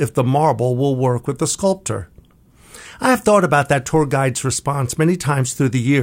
if the marble will work with the sculptor. I have thought about that tour guide's response many times through the